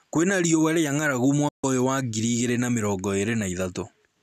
Kwĩna riũa rĩa ngʻaragu mwaka ũyũ wa ngiri igĩrĩ na mĩrongo ĩrĩ na ithatũ